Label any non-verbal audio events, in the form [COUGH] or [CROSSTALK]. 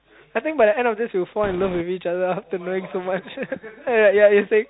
I think by the end of this we will fall in love with each other after knowing so much [LAUGHS] right ya you are saying